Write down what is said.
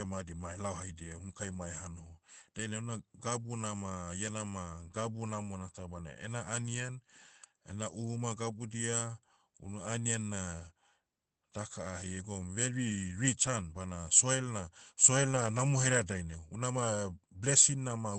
madi ma elao haidia unukai ma eha noho. Dainai una, gabu nama, iena ma, gabu namona ta bana ena anian, ena uma gabudia, una anian na, daka ahi egoum very, rich an, bana soil na- soil na namoherea dainai. Unama, blessing nama